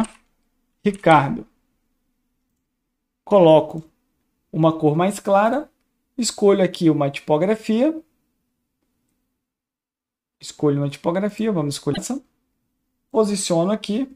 Ricardo. Coloco uma cor mais clara, escolho aqui uma tipografia. Escolho uma tipografia, vamos escolher essa. Posiciono aqui.